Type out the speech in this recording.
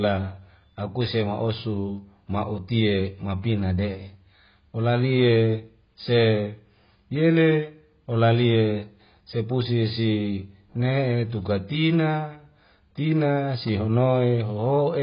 hila akuse ma'osu mautie mapina de holalie se yele holalie sepusi si ne tuka tina tina sihonoe hoho'e